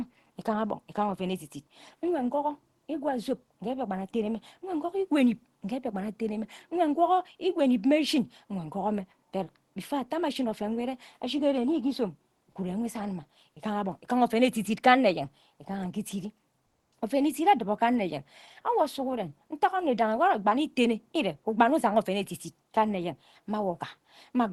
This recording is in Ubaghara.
igaha gbom igaha oven edidit nkwe nkogor ikwa zob nghe mbiakpan atene mme nkwe nkogor ikwa enib nghe mbiakpan atene mme nkw nkagor ikwa enib mme shin nkwe nkogor mme then before ata mme ashin oven nwo ire ashighere nnighe izom uguru enwe izan mma igaha gbon igaha oven edidit ke anoyeng igaha nghe idiri oven edit edibo ke anno eneyeng awo sughure ntagha omo idungi wo ari ikpa inne iten ire nwo ugba nne ighiga oven edidit ke anno enyeng onno idangi wo ari igba nne itene ire nwo ukpai nne ushi oven editi ke anno enyeng mme awo gha mme agba